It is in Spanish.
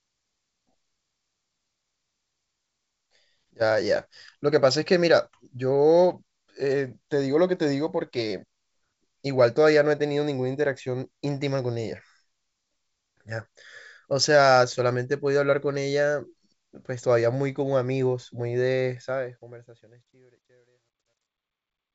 Ya, ya. Lo que pasa es que, mira, yo eh, te digo lo que te digo porque igual todavía no he tenido ninguna interacción íntima con ella. Ya. O sea, solamente he podido hablar con ella, pues todavía muy como amigos, muy de, ¿sabes? Conversaciones chévere- chéveres, hacerla reír, lo típico.